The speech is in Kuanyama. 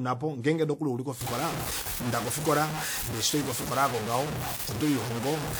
unapo ngeenge nokuli ouli kofikola inda kofikola ndee eshi toyi kofikola aako ngaho oto lihongo